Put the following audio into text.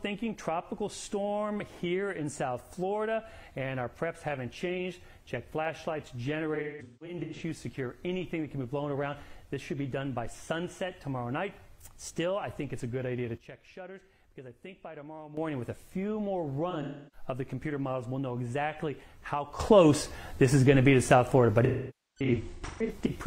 thinking tropical storm here in South Florida, and our preps haven't changed. Check flashlights, generators, wind issues, secure anything that can be blown around. This should be done by sunset tomorrow night. Still, I think it's a good idea to check shutters because I think by tomorrow morning, with a few more runs of the computer models, we'll know exactly how close this is going to be to South Florida, but it's going to be pretty,